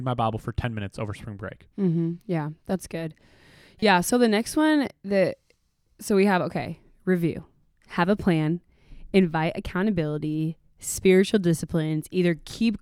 my Bible for 10 minutes over spring break. Mm-hmm. Yeah, that's good. Yeah. So the next one that, so we have, okay, review, have a plan, invite accountability, spiritual disciplines, either keep